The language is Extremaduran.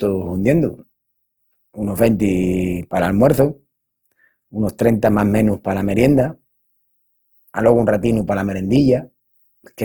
hundiendu, unus venti pal almuerçu, unus trenta más menus pala merienda, alogu un ratinu pala merendilla,